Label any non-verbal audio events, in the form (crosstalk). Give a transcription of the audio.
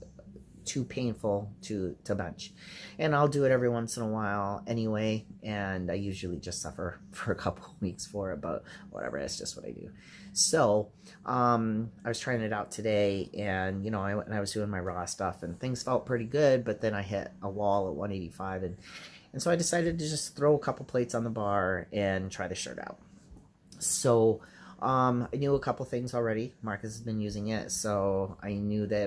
too painful to to bench. And I'll do it every once in a while anyway, and I usually just suffer (laughs) for a couple weeks for it, but whatever, it's just what I do. So, um, I was trying it out today, and you know, I went and I was doing my raw stuff, and things felt pretty good, but then I hit a wall at 185, and and so I decided to just throw a couple plates on the bar and try the shirt out. So um, I knew a couple things already. Marcus has been using it, so I knew that